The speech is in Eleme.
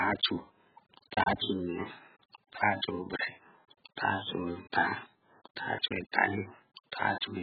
tar chu, ta chu nne, tachu obere, ta chu otar, atchu talle, tachu